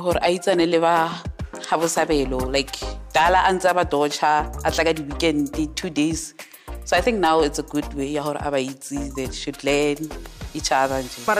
hore a itsane le ba ga bo sabelo like dala a ntse a ba dodga a tla ka di-weekend two days so i think now it's a good way ya gore a ba itse they should learn each other nje mara